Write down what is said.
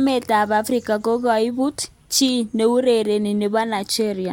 emet ab Afrika kokoibut chi neurereni nebo Nigeria.